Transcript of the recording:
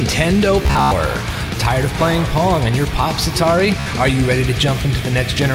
Nintendo Power. Tired of playing Pong on your pop's Atari? Are you ready to jump into the next